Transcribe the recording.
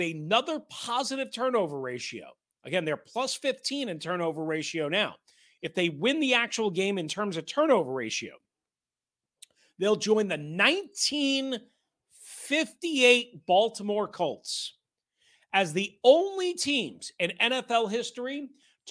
another positive turnover ratio, again, they're plus 15 in turnover ratio now. If they win the actual game in terms of turnover ratio, They'll join the 1958 Baltimore Colts as the only teams in NFL history